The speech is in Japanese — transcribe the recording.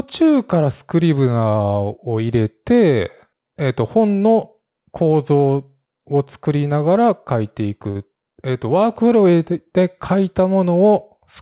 中からスクリブナーを入れて、えっ、ー、と、本の構造を作りながら書いていく。えっ、ー、と、ワークフローで書いたものをス